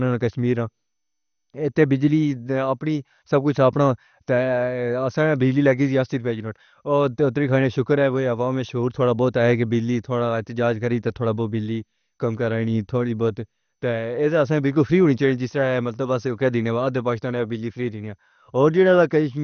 نا کشمیر وچ بجلی تے ساری چیزاں اپنیاں نی، اتھے وی بجلی سستی ہونی چاہیدی ہے۔ عوام وچ شعور آیا ہے، اوہ بجلی دے خلاف احتجاج کر رہے نی تاں بجلی تھوڑی کم ہوئی ہے۔ بجلی بالکل مفت ہونی چاہیدی ہے۔ پاکستان والےآں نوں بجلی دینی چاہیدی ہے تے کشمیر